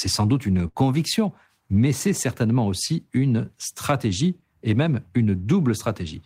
sans doute une conviction, mais c'est certainement aussi une stratégie, et même une double stratégie.